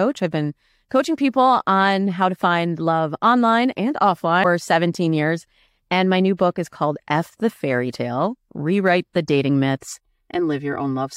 coach. I've been coaching people on how to find love online and offline for 17 years. And my new book is called F the Fairy Tale Rewrite the Dating Myths and Live Your Own Love